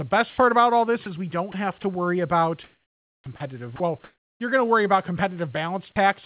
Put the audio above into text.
best part about all this is we don't have to worry about competitive. Well, you're going to worry about competitive balance tax